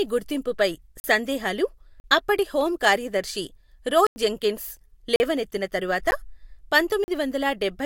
గుర్తింపుపై సందేహాలు, అప్పటి హోం కార్యదర్శి రోయ్ జెంకిన్స్ లేవనెత్తిన తర్వాత పంతొమ్మిది వందల